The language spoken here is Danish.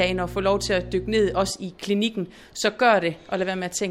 og få lov til at dykke ned også i klinikken, så gør det, og lad være med at tænke